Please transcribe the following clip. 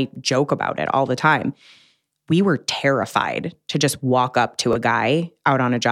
joke about it all the time. We were terrified to just walk up to a guy out on a